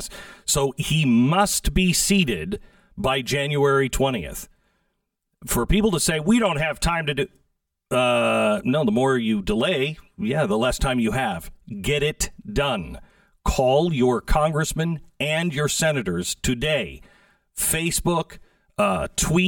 So he must be seated by January 20th. For people to say, we don't have time to do, uh, no, the more you delay, yeah, the less time you have. Get it done. Call your congressmen and your senators today. Facebook, uh, tweet,